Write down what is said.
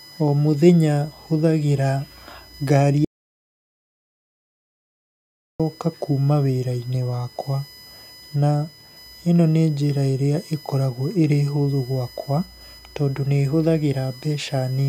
o mũthenya hũthagĩra ngari nagũcoka kuuma wĩra-inĩ wakwa, na ĩno nĩ njĩra ĩrĩa ĩkoragwo ĩrĩ hũthũ gwakwa, tondũ nĩ hũthagĩra mbeca